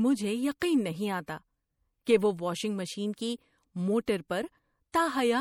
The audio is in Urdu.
مجھے یقین نہیں آتا کہ وہ واشنگ مشین کی موٹر پر تاحیات